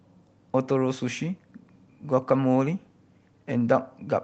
Ootoro Sushi Guacamole and Dak